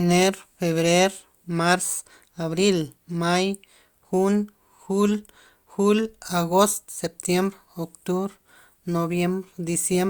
Ener febrer mars abril may jun jul agost septiem octubr noviem diciem